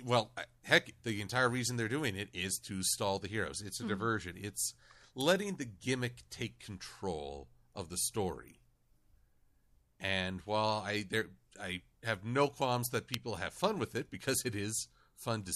Well, heck, the entire reason they're doing it is to stall the heroes. It's a mm-hmm. diversion. It's letting the gimmick take control of the story. And while I there, I have no qualms that people have fun with it because it is fun to